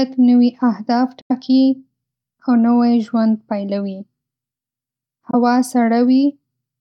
نوي اهداف ټاکي او نوی ژوند پیلوي. هوا سړه وي،